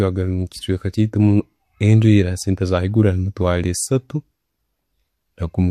agali mukichweka kyaitu munu, enju eli hasente ezaiguru eli mumitwaro esaatu, nagumu